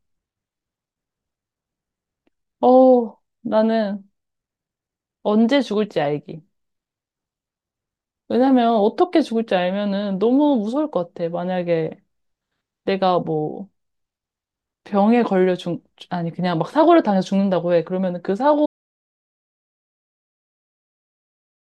어, 나는 언제 죽을지 알기. 왜냐면 어떻게 죽을지 알면은 너무 무서울 것 같아. 만약에 내가 뭐 병에 걸려 죽, 아니, 그냥 막 사고를 당해서 죽는다고 해. 그러면은 그 사고, 그,